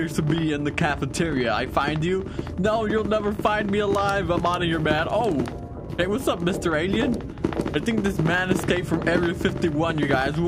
to be in the cafeteria. I find you? No, you'll never find me alive. I'm out of here, man. Oh, hey, what's up, Mr. Alien? I think this man escaped from Area 51, you guys.